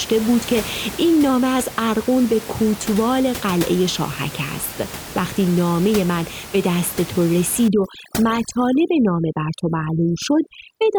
بود که این نامه از ارغون به کوتوال قلعه شاهک است وقتی نامه من به دست تو رسید و مطالب نامه بر تو معلوم شد بدان